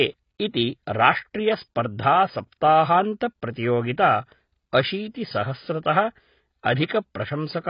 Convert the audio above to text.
इति राष्ट्रियस्पर्धासप्ताहान्तप्रतियोगिता अशीतिसहस्रतः अधिकप्रशंसकान्